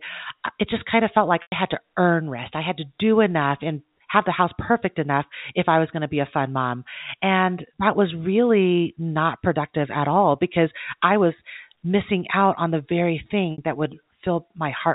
Uh, it just kind of felt like had to earn rest. I had to do enough and have the house perfect enough if I was going to be a fun mom. And that was really not productive at all because I was missing out on the very thing that would fill my heart